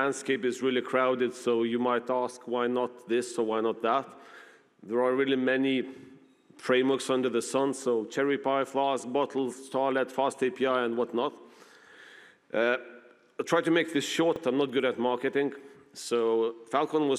landscape is really crowded, so you might ask why not this or why not that. There are really many frameworks under the sun, so CherryPy, Flask, Bottle, Starlette, FastAPI, and whatnot. Uh, I'll try to make this short. I'm not good at marketing. So Falcon was